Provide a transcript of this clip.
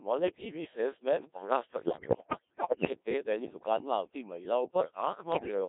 મને TV salesman ઘૃણાસ્પદ લાગ્યો, કારણ કે તે તેની દુકાનમાં આવતી મહિલાઓ પર આંખ માંડી રહ્યો